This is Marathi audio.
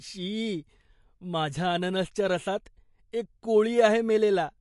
शी! माझ्या अननसच्या रसात एक कोळी आहे मेलेला.